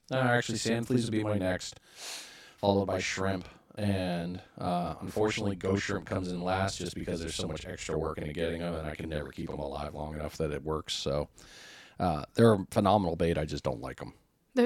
Uh, actually, sand fleas would be my next, followed by shrimp. And uh, unfortunately, ghost shrimp comes in last just because there's so much extra work into getting them, and I can never keep them alive long enough that it works. So uh, they're a phenomenal bait. I just don't like them. The